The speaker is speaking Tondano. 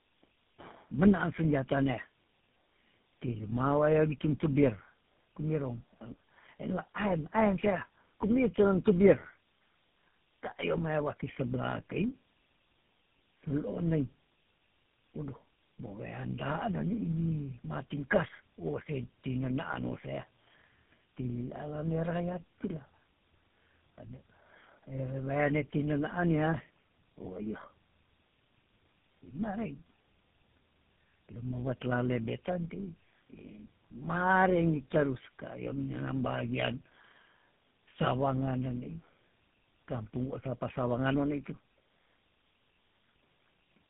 menaan senjata neah, kei luma waya bitun tubir kumberong ela aen- aen seah kumiten tubir kayo mae waki seblah kei suluun nei odoh bewean daan neni inie matingkas wose tinenaan woseah kei lila nerayat tulah aduh eweweane tinenaan yah ohiyo kimareng lo mo batela lebetan kei hi marenge terus kayo minanang bagian sawangan nenei kampung ko sapa sawangan none itu,